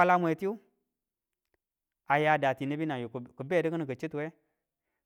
kwala mwetiyu a ya dati nibi nauyo kibedu kini tichiwu,